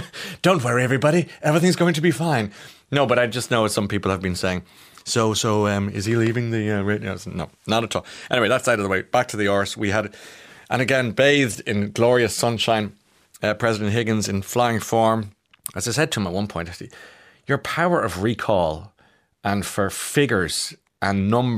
don't worry, everybody. Everything's going to be fine. No, but I just know some people have been saying. So so um, is he leaving the uh, radio? No, not at all. Anyway, that's out of the way. Back to the Áras. We had and again, bathed in glorious sunshine, uh, President Higgins in flying form. As I said to him at one point, your power of recall and for figures and